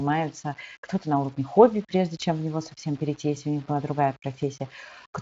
занимаются, кто-то на уровне хобби, прежде чем в него совсем перейти, если у них была другая профессия,